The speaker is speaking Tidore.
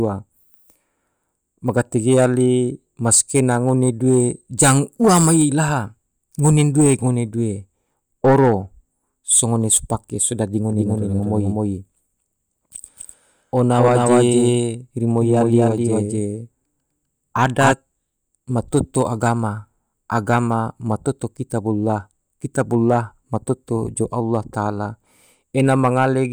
ua, ma gate ge yali maskena ngone due jang ua mai laha ngone due ngone due, oro so ngone so pake so dadi ngone na rangmoi, oan waje rimoi yali waje, adat ma toto agama, agama ma toto kitabullah, kitabullah ma toto jou allah ta ala, ena ma ngale